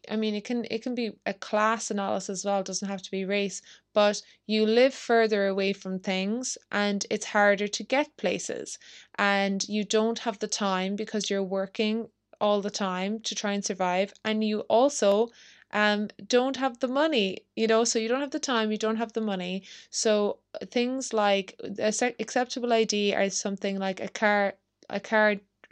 i mean it can it can be a class analysis as well it doesn't have to be race but you live further away from things and it's harder to get places and you don't have the time because you're working all the time to try and survive and you also um, don't have the money, you know, so you don't have the time, you don't have the money. So uh, things like acceptable ID are something like a car, a car